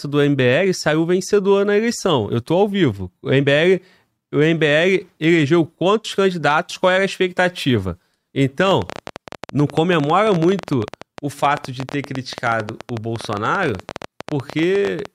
do MBL saiu vencedor na eleição. Eu estou ao vivo. O MBL, o MBL elegeu quantos candidatos, qual era a expectativa. Então, não comemora muito o fato de ter criticado o Bolsonaro, porque